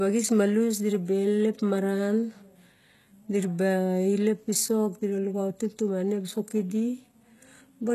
ba xis malus dira ba elelep maran dira ba ilelep pisok di na luxautim tumagain avisok kidi